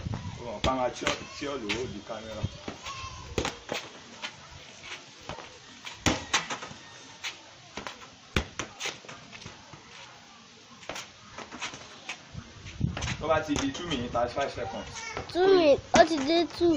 wọn pa máa tí ọ lówó di kámẹ́rà. tó bá ti di two minutes thirty five seconds. two minutes ó ti dé two.